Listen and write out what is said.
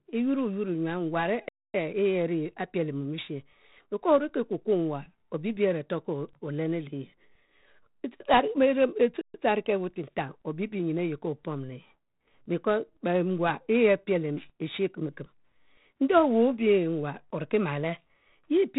mwan e'yi apieli mom eshe, oriki kuo kuo mwan obibi a'reto ke olenu liyel i teacher e'rike weh titank obibi a're ke opom le yi belo mwan yi apiele e'she e'kem mekem, nde weh obi mwan oriki male, yepie